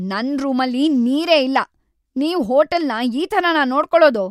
ನನ್ ರೂಮಲ್ಲಿ ನೀರೇ ಇಲ್ಲ! ನೀವು ಹೋಟೆಲ್‌ನ ಈ ಥರನ ನೋಡ್ಕೋಳೋದು?